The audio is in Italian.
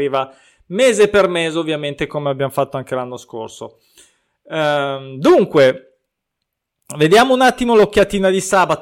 arriva mese per mese ovviamente come abbiamo fatto anche l'anno scorso. Ehm, dunque, vediamo un attimo l'occhiatina di sabato,